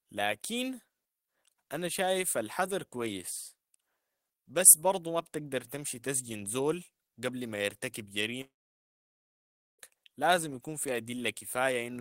لكن انا شايف الحذر كويس، بس برضو ما بتقدر تمشي تسجن زول قبل ما يرتكب جريمة لازم يكون في ادلة كفاية انو